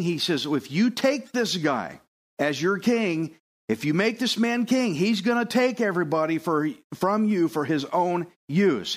He says, If you take this guy as your king, if you make this man king, he's going to take everybody for, from you for his own use.